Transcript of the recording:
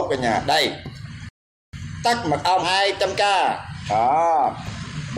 cả nhà đây tắc mật ong 200k đó và đây